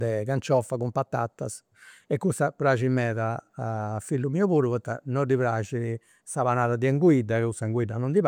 de canciofa cun patatas e cussa praxit meda a fillu miu puru poita non ddi praxit sa panada de anguidda ca cussu anguidda non ndi